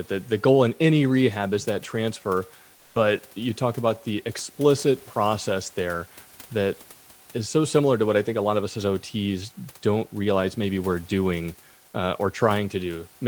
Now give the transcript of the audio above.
it. That the goal in any rehab is that transfer, but you talk about the explicit process there that is so similar to what I think a lot of us as OTs don't realize maybe we're doing uh, or trying to do.